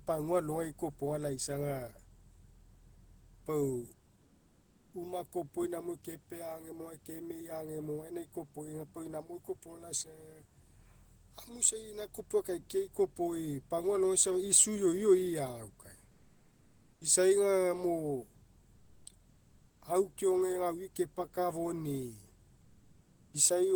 pagua alogai kopoga laisa aga, pau uma kopoi namo kekea agemo gae kemai agemo gaina kopoi aga pau namo kopoi laisa aga amu isai ina kopi akaikiai kopoi pagua alogai safa issue ioi ioi eagaukae. Isai aga mo au keoge gaui kepakafo'oni'i, isai